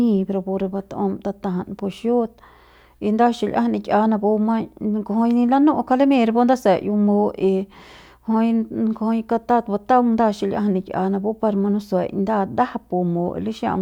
limiñ rapu re bat'un tatajam pu xut y nda xil'iajat nikia napu maiñ kujui ni lanu'u ngja limiñ rapu ndasei bamu y jui kujui katat bataung nda xil'iajat nikia napu par munusuei nda ndajap bumu lixa'aung